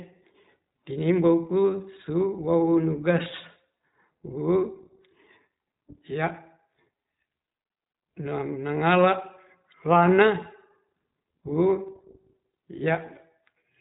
tinimbouku suwowunugas wuu yaa nangala lana wuu ya